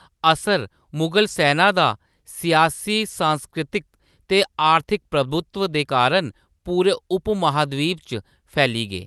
असर मुगल सैना दा, सियासी, सांस्कृतिक ते आर्थिक प्रभुत्व दे कारण पूरे उपमहाद्वीप च फैली गे।